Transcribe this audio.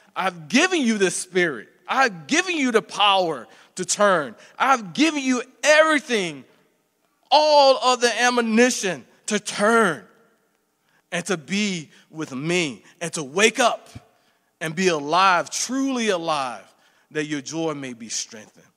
I've given you the spirit. I've given you the power to turn. I've given you everything, all of the ammunition to turn and to be with me and to wake up and be alive, truly alive, that your joy may be strengthened.